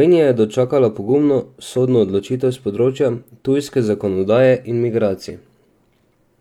Slovenija je dočakala pogumno sodno odločitev s področja tujske zakonodaje in migracij!